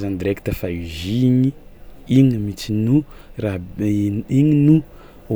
znay direkta fa io jus igny igny mihitsy no ra- igny no